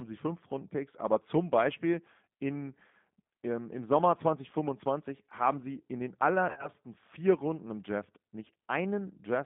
sie Fünftrunden-Picks. Aber zum Beispiel in ähm, im Sommer 2025 haben sie in den allerersten vier Runden im Draft nicht einen